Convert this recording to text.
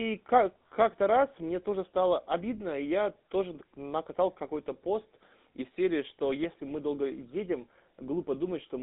как- как-то раз мне тоже стало обидно, и я тоже накатал какой-то пост из серии, что если мы долго едем, глупо думать, что